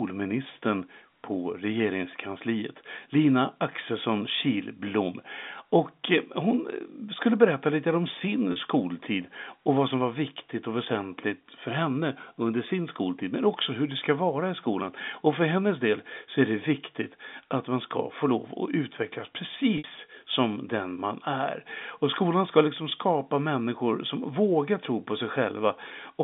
skolministern på regeringskansliet, Lina Axelsson Kilblom. Och eh, hon eh, skulle berätta lite om sin skoltid och vad som var viktigt och väsentligt för henne under sin skoltid, men också hur det ska vara i skolan. Och för hennes del så är det viktigt att man ska få lov att utvecklas precis som den man är. Och skolan ska liksom skapa människor som vågar tro på sig själva och